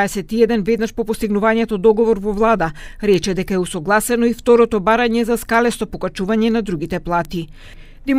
ТВ21 веднаш по постигнувањето договор во влада рече дека е усогласено и второто барање за скалесто покачување на другите плати.